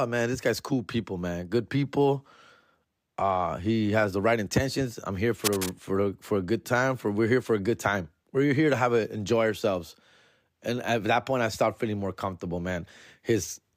man, this guy's cool people, man. Good people. Uh, he has the right intentions. I'm here for a, for a, for a good time. For we're here for a good time. We're here to have a enjoy ourselves. And at that point, I started feeling more comfortable, man. His